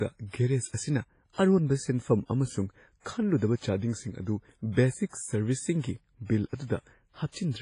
garage ꯑꯁꯤꯅ ꯑꯔꯣꯟꯕ ꯁꯦꯟꯐꯝ ꯑꯃꯁꯨꯡ ꯈꯟꯂꯨꯗꯕ ꯆꯥꯗꯤꯡꯁꯤꯡ ꯑꯗꯨ ꯕꯦꯁꯤꯛ ꯁꯔꯚꯤꯁꯤꯡꯒꯤ ꯕꯤꯜ ꯑꯗꯨꯗ ꯍꯥꯞꯆꯤꯟꯗ꯭ꯔꯒꯗꯤ